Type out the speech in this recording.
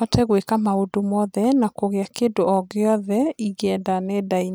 hote gwĩka maũndũ mothe na kũgĩa kĩndũ o gĩothe ingĩenda nendainĩ.